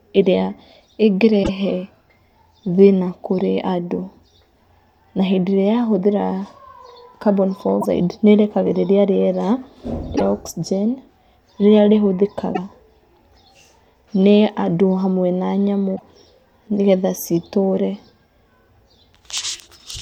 ĩrĩa ĩngĩrehe thĩna kũrĩ andũ. Na hĩndĩ ĩrĩa ya hũthĩra carbon(iv)oxide nĩ ĩrekagĩrĩria riera rĩa oxygen rĩrĩa rĩhũthĩkaga nĩ andũ hamwe na nyamũ ni getha citũre.